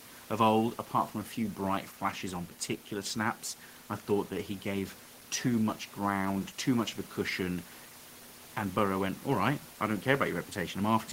of old, apart from a few bright flashes on particular snaps. I thought that he gave too much ground, too much of a cushion, and Burrow went, All right, I don't care about your reputation, I'm after